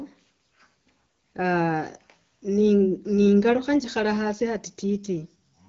aah. ninga, ningalukha njikhala hasi hatiti.